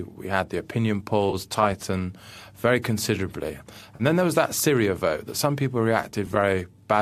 We had the opinion polls tighten very considerably. And then there was that Syria vote that some people reacted very